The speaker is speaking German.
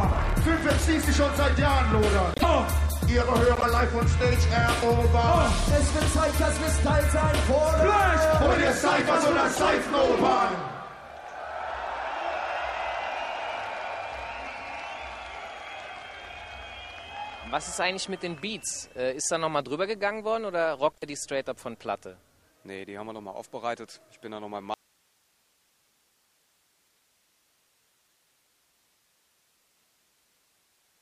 Fünf MCs, die schon seit Jahren lodern. Oh. Ihre Hörer live von Stage erobern. Oh. Es wird Zeit, dass wir Style zeigen wollen. Flash, wollt ihr Cyphers oder Seifenopern? Was ist eigentlich mit den Beats? Äh, ist da nochmal drüber gegangen worden oder rockt er die straight up von Platte? Nee, die haben wir nochmal aufbereitet. Ich bin da nochmal im